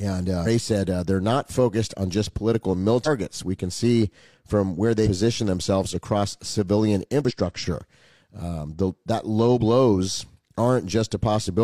And uh, Wray said uh, they're not focused on just political and military targets. We can see from where they position themselves across civilian infrastructure um, the, that low blows aren't just a possibility